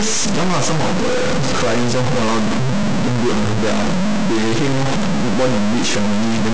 days ya lah some of the clients orh !walao! damn good lah their they heng orh born in rich family then